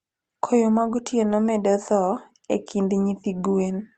Koyo magotieno medo thoo e kind nyithi gwen